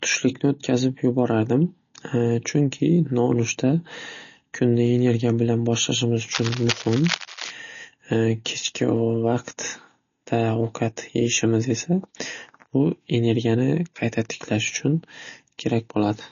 tushlikni o'tkazib yuborardim, chunki nonushta kunni energiya bilan boshlashimiz uchun muhim. Kechki vaqtda ovqat yeyishimiz esa bu energiyani qayta tiklash uchun kerak bo'ladi.